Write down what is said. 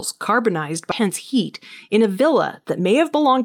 carbonized by intense heat in a villa that may have belonged